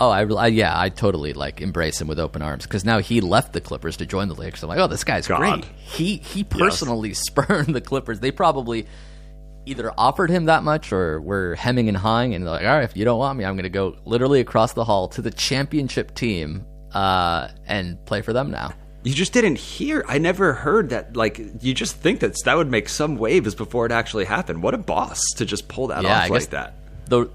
oh, I, I, yeah, I totally like embrace him with open arms because now he left the Clippers to join the Lakers. I'm like, oh, this guy's God. great. He he personally yes. spurned the Clippers. They probably either offered him that much or were hemming and hawing and like, all right, if you don't want me, I'm going to go literally across the hall to the championship team uh, and play for them now. You just didn't hear. I never heard that. Like you just think that that would make some waves before it actually happened. What a boss to just pull that yeah, off like that the